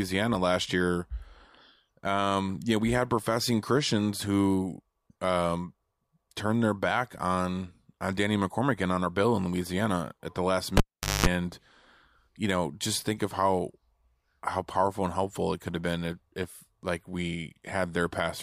Louisiana last year, um, yeah, we had professing Christians who um, turned their back on on Danny McCormick and on our bill in Louisiana at the last And you know, just think of how how powerful and helpful it could have been if, if like we had their pastors